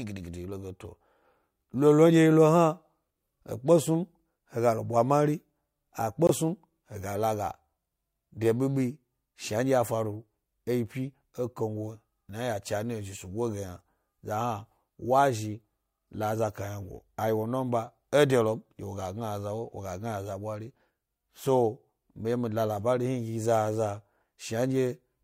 gidigdgidi yi lo ge lo lolo nɗye yi lo hna, he pkosnu m he ga lo ɓwa mari, hakosnu m. he ga laga da bibiyi shnanɗye a faru e yi pi, e kamu dna ya cha ni zhi mio zhi sugo ge hna. Za hna was hi la aza kayna go a yi wo nimba e de lom, ɗye wo ga gna aza wo, woga gna aza ɓwari. So, mi ye mida labari hni gi zaza shnanɗye